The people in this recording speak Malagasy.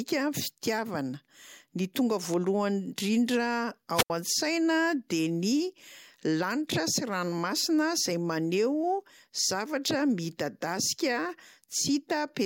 fitiavana. Ny tonga voalohany ndrindra an-tsaina de ny la itra sy ranomasina zay maneho zavatra midadasika tsy hita